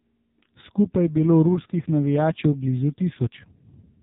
Skupaj je bilo ruskih navijačev blizu tisoč.